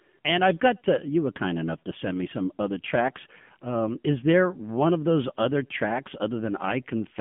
And I've got to, you were kind enough to send me some other tracks. Um, is there one of those other tracks other than I Confess